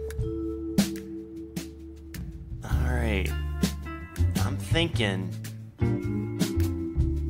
Alright. I'm thinking. I'm,